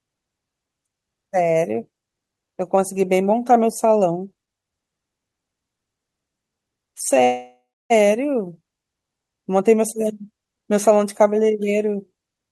Sério? Eu consegui bem montar meu salão. Sério? Montei meu salão, meu salão de cabeleireiro